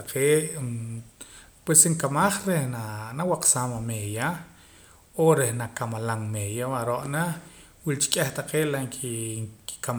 taqee' pues nkamaj reh nanawaqsaam ameeya o reh nakamalam meeya va ro'na wila cha k'eh taqee' la nkiikamalaj